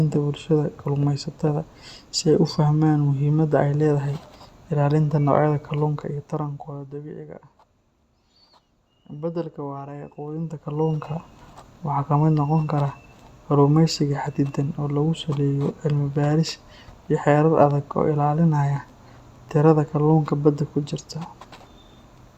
galinta bulshada kallumeysatada si ay ufahmaan muxiimada ay ledahay ilalinta nicyada kallunka iyo tarankoda dabiciga ah, badalka wara ee kallunka waha kamid nogonkara kallumisa hadidaan oo lagusameyo cilmi bariis iyo herar adag oo ilalinaya dirada kallunta badaa kujrta,